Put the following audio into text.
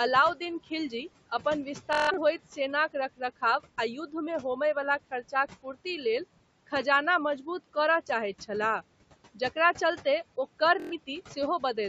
अलाउद्दीन खिलजी, अपन विस्तार होइत सेनाक रखरखाव आ युद्ध मे होमय बला खर्चाक पूर्ति लेल खजाना मजबूत करय चाहैत छलाह, जकरा चलते ओ कर नीति सेहो बदलि